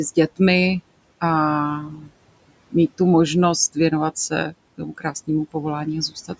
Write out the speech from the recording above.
s dětmi a mít tu možnost věnovat se tomu krásnému povolání a zůstat